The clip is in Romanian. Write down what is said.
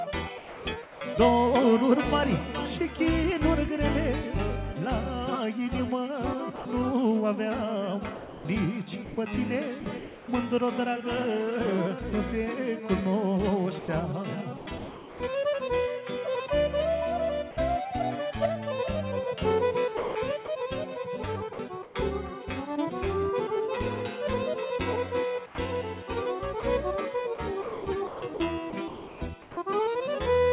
Doruri mari și chinuri grele La inimă nu aveam Nici pe tine Mândro dragă, nu te cunoșteam